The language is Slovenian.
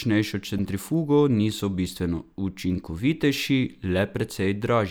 močnejšo centrifugo niso bistveno učinkovitejši, le precej dražji.